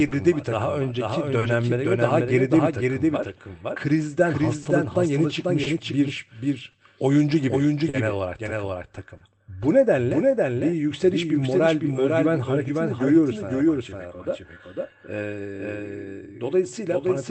geride bir takım var. Daha önceki dönemlere göre daha geride bir takım var. Krizden, hastalıktan yeni çıkmış bir oyuncu gibi genel olarak takım. Bu nedenle bir yükseliş, bir moral, bir özgüven hareketini de görüyoruz Fenerbahçe Beko'da. Ee, dolayısıyla